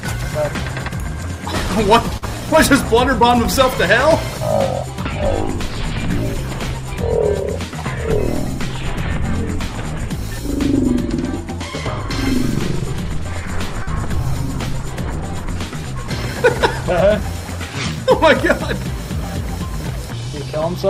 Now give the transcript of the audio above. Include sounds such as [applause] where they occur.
Okay. [laughs] what? What just bomb himself to hell? Oh. Uh [laughs] -huh. Oh my god! Did he kill himself?